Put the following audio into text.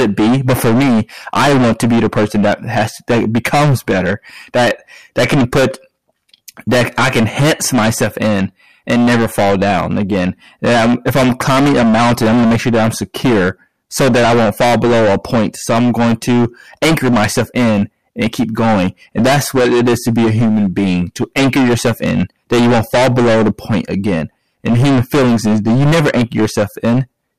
it be. But for me, I want to be the person that has to, that becomes better. That that can put that I can hence myself in and never fall down again. I'm, if I'm climbing a mountain, I'm going to make sure that I'm secure so that I won't fall below a point. So I'm going to anchor myself in and keep going. And that's what it is to be a human being, to anchor yourself in that you won't fall below the point again. And human feelings is that you never anchor yourself in.